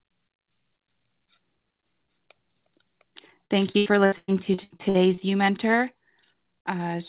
Thank you for listening to t- today's UMentor uh,